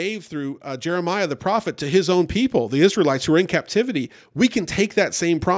gave through uh, Jeremiah the prophet to his own people, the Israelites who are in captivity, we can take that same promise